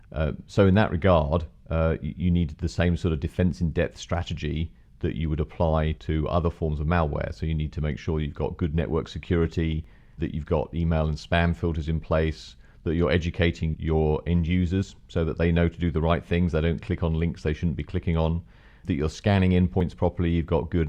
Uh, so, in that regard, uh, you, you need the same sort of defense in depth strategy that you would apply to other forms of malware. So, you need to make sure you've got good network security, that you've got email and spam filters in place that you're educating your end users so that they know to do the right things. They don't click on links they shouldn't be clicking on. That you're scanning endpoints properly. You've got good